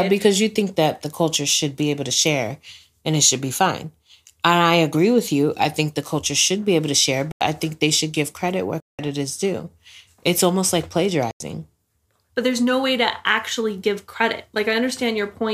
Yeah, because you think that the culture should be able to share and it should be fine. And I agree with you. I think the culture should be able to share, but I think they should give credit where credit is due. It's almost like plagiarizing. But there's no way to actually give credit. Like, I understand your point